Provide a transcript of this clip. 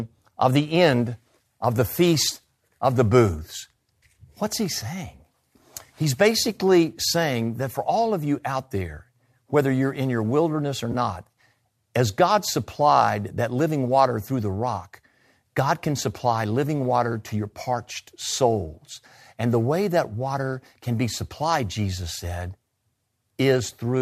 of the end of the Feast of the Booths. What's he saying? He's basically saying that for all of you out there, whether you're in your wilderness or not, as God supplied that living water through the rock, God can supply living water to your parched souls. And the way that water can be supplied, Jesus said, is through